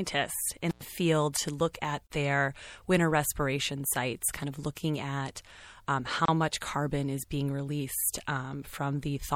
scientists in field to look at their winter respiration sites, kind of looking at um, how much carbon is being released um, from the